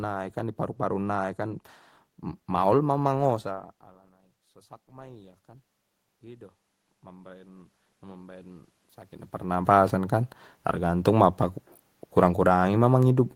nai kan i paru-paru nai kan maol ma mangosa alana i sosak ma ia kan i do mambaen-mambaen sakit na parnafasan kan targantung ma kurang-kurangi ma mangidup